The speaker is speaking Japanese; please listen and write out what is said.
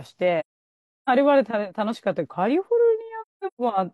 して、あ、あれはあれでた楽しかったけど。カリフォルニアでは、